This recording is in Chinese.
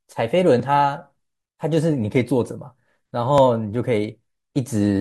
踩飞轮它它就是你可以坐着嘛，然后你就可以一直